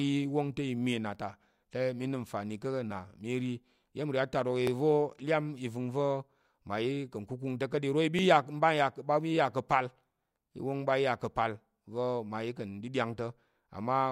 yi wong ta̱ i nəm nfani ka na mi ri, iya̱m atarok iro lyam ivəngva̱ mmayi ka̱ nkukung ta̱ ka̱t, iro i ɓa ya m ɓa ya ka̱ apal nwong ɓa ya ka̱ apal va̱ mmayi ka̱ nɗyiɗyang ta̱ amma